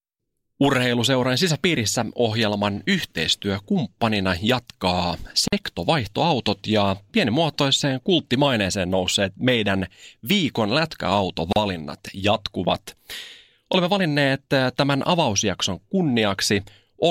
Urheiluseuran sisäpiirissä ohjelman yhteistyökumppanina jatkaa sektovaihtoautot ja pienimuotoiseen kulttimaineeseen nousseet meidän viikon lätkäautovalinnat jatkuvat. Olemme valinneet eh, tämän avausjakson kunniaksi